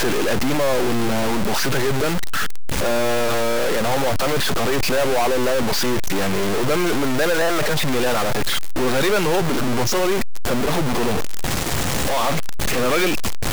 ال- القديمه وال- والبسيطه جدا آه يعني هو معتمد في طريقه لعبه على اللعب البسيط يعني وده من من- ده من ايام ما كان في ميلان على فكره والغريب ان هو بال- بالبساطه دي كان بياخد بطولات انا عارف يعني الراجل